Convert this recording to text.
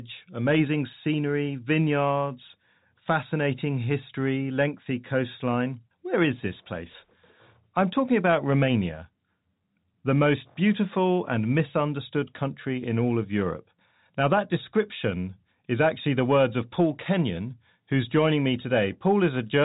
amazing scenery, vineyards, fascinating history, lengthy coastline. Where is this place? I'm talking about Romania, the most beautiful and misunderstood country in all of Europe. Now, that description is actually the words of Paul Kenyon, who's joining me today. Paul is a